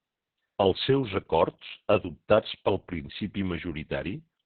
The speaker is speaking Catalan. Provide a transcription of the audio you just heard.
Els seus acords, adoptats pel principi majoritari,